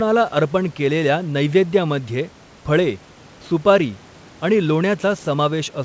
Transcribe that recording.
अर्पण केलेल्या नैवेद्यामध्ये फळे, सुपारी आणि लोण्याचा समावेश